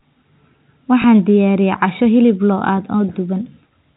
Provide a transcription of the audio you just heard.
Waxaan diyaariyey casho hilib lo'aad oo duban.